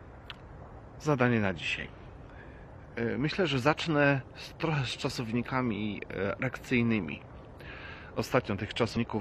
Zadanie na dzisiaj. Myślę, że zacznę z, trochę z czasownikami e, reakcyjnymi ostatnio tych czasowników